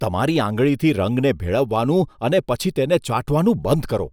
તમારી આંગળીથી રંગને ભેળવવાનું અને પછી તેને ચાટવાનું બંધ કરો.